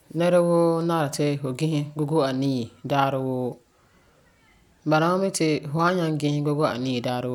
nɛrawoo nari ti a gise gogo anii daarewoo. Bala mam mi ti fu san nyaŋɛ gise gogo anii daarewoo,